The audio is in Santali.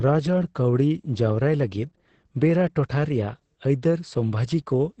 ᱨᱟᱡᱟᱲ ᱠᱟᱹᱣᱰᱤ ᱡᱟᱣᱨᱟᱭ ᱞᱟᱹᱜᱤᱫ ᱵᱮᱨᱟ ᱴᱚᱴᱷᱟ ᱨᱮᱱᱟᱜ ᱟᱹᱭᱫᱟᱹᱨ ᱥᱚᱢᱵᱷᱟᱡᱤ ᱠᱚ